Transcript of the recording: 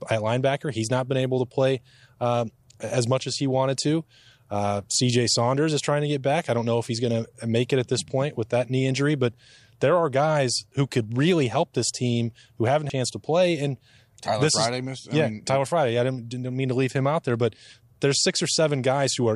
At linebacker, he's not been able to play. Um, as much as he wanted to. Uh, CJ Saunders is trying to get back. I don't know if he's going to make it at this point with that knee injury, but there are guys who could really help this team who haven't chance to play. And Tyler this Friday is, missed. I yeah, mean, Tyler Friday. I didn't, didn't mean to leave him out there, but there's six or seven guys who are